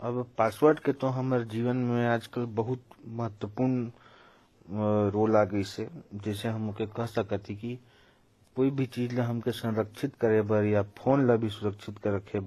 पासवर्ड का हमारे जीवन में बहुत बड़ा रोल है। कोई भी चीज़ को सुरक्षित रखने के लिए पासवर्ड